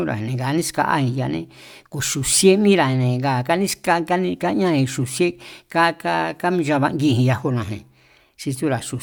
mixúnra̱ji̱n ngaa̱ kánískaáji̱n yané. Xu̱síé míra̱ne̱ ngaa̱ kánískaáji̱n, káñáji̱n xu̱síé káminchabangiji̱n yajuna̱ji̱n xi tsúra̱